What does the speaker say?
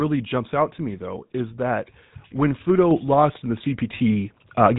really jumps out to me, though, is that when Fudo lost in the CPT uh,